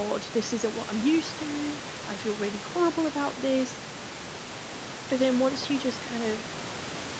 God, this isn't what I'm used to. I feel really horrible about this. But then once you just kind of